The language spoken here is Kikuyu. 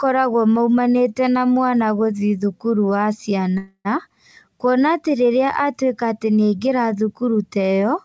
makoragwo maumanĩte na mwana gũthiĩ thukuru wa ciana, kuona atĩ rĩrĩa atuĩka atĩ nĩaingĩra thukuru ta ĩyo,